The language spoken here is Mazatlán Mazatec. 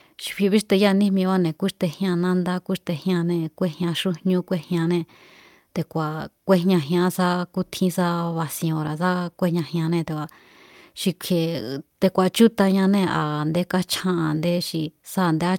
xi fie bíxteyáa níjmiebáne̱ kúíxtejían nándá kúíxtejíánnée̱ kúéjian xújñú kúéjiannée̱ te̱ku̱a̱ kúejñajian sá sá kútjín sá basien ora̱ sá kúéjñajiannée̱ te̱ku̱a̱ xi kju̱i̱e̱, te̱ku̱a̱ chútañanée̱ a a̱ndé kachjá a a̱ndé xi sá a̱ndé